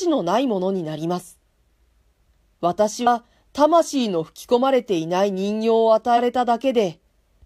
値のないものになります。私は魂の吹き込まれていない人形を与れただけで